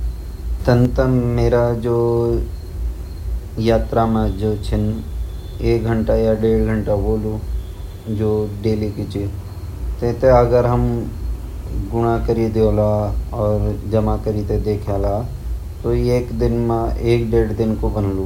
जन मि सप्ताह मा 6 घंटा जानू वेगा दिन बना चार सप्ताहा योक दिन पपूरु वे जान।